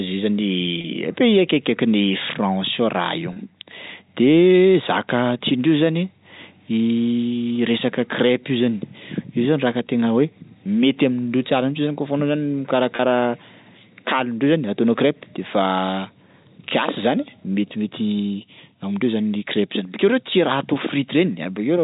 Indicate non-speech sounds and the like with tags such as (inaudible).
izy io zany pays akaikikaikin'ny France ao raha io, de zaka tiandreo zany (hesitation) resaka crêpe io zany b- io zany raka tegna hoe mety amindreo tsara mihitsy zany kaofa anao zany mikarakara kalindreo zany ataonao crêpe de fa kiasy zany e (noise) metimety amindreo zany crêpe zany. Bakeo reo tia raha atao frity ireny, abakeo